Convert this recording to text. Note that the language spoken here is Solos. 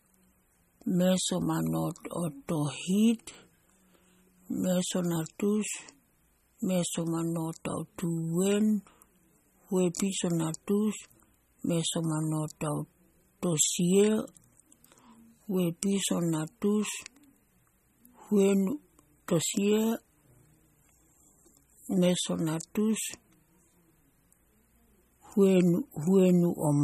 mes o manot ao tohit, mes o natus mes o manot ao tuwen, huepis o natus mes o manot ao tosia, mes o natus huenu- huenu o